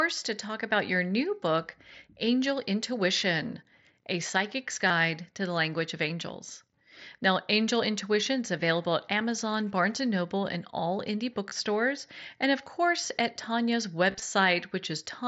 to talk about your new book, Angel Intuition A Psychic's Guide to the Language of Angels. Now, Angel Intuition is available at Amazon, Barnes & Noble, and all indie bookstores, and of course at Tanya's website, which is